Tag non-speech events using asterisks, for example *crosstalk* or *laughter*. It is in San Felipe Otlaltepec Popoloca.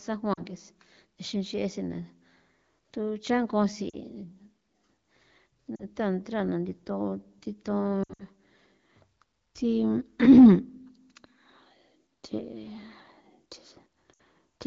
san juan ng'ese xin xin e se na tu changosi nda ntrana ndithon ndithon *hesitation* thi *noise* thi thi